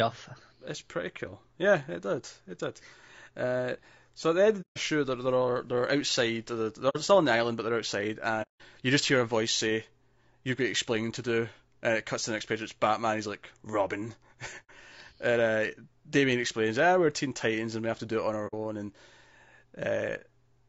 off. It's pretty cool. Yeah, it did. It did. Uh, so at the end of issue, they're they're, they're outside. They're, they're still on the island, but they're outside, and you just hear a voice say, "You've got explaining to do." And it cuts to the next page. It's Batman. He's like Robin, and uh, Damian explains, "Ah, we're Teen Titans, and we have to do it on our own." And uh,